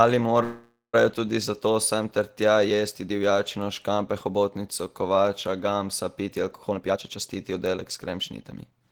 Ali morajo tudi zato sem ter tja jesti divjačino, škampe, hobotnico, kovača, gamsa, piti alkoholne pijače, častiti oddelek s kremšnitami?